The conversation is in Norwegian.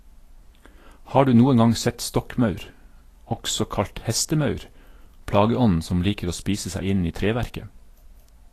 Har du noen gang sett stokkmaur, også kalt hestemaur, plageånden som liker å spise seg inn i treverket?